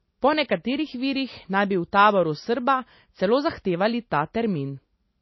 Po nekaterih virih naj bi v taboru Srba celo zahtevali ta termin.